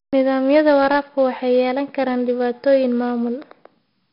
Nidaamyada waraabka waxay yeelan karaan dhibaatooyin maamul.